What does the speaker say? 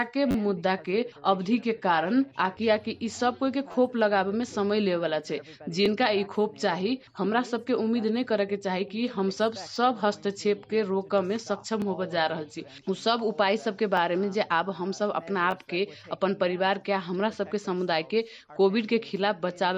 के मुद्दा के अवधि के कारण आ की इस सब कोई के खोप लगाबे में समय ले वाला छे जिनका ई खोप चाहिए हमरा सबके उम्मीद नहीं करे के चाहिए कि हम सब सब हस्तक्षेप के रोक में सक्षम हो जा रहा छी उ सब उपाय सब के बारे में जे आब हम सब अपना आप के अपन परिवार के हमरा सबके समुदाय के कोविड के खिलाफ बचाव